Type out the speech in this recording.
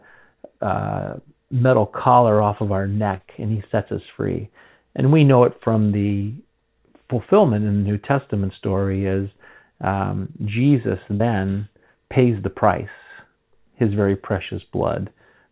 uh, metal collar off of our neck and he sets us free. And we know it from the fulfillment in the New Testament story is um, Jesus then pays the price, his very precious blood